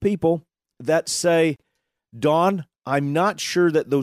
people that say, Don, I'm not sure that those